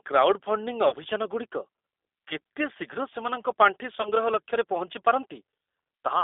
crowdfunding ଅଭିଯାନଗୁଡ଼ିକ କେତେ ଶୀଘ୍ର ସେମାନଙ୍କ ପାଣ୍ଠି ସଂଗ୍ରହ ଲକ୍ଷ୍ୟରେ ପହଞ୍ଚିପାରନ୍ତି, ତାହା